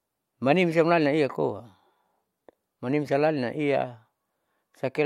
manimi siam lalin amkoa manimi siam lalinaiya sakela